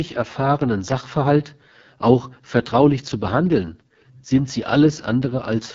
erfahrenen Sachverhalt auch vertraulich zu behandeln, sind sie alles andere als